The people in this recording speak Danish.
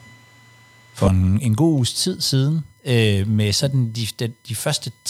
for en, en god uges tid siden øh, med sådan de, de, de første